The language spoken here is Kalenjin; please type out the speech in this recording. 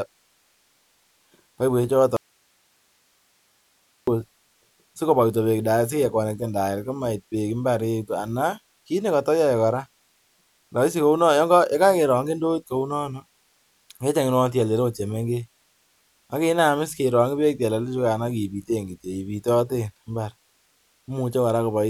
baibusiek choton, sikobwa kityo beek tirekt sigekonekten tirekt komait beek mbar anan kiit nekatoyoe kora, roisi kounon yekokerongyi ndoit kounon ii icheng' kou tyeltyel ot chemeng'ech akinaam is kerongyi beek tyeltyel ichugan ak ibiten kityo, ibitoten mbar, imuche kora kobois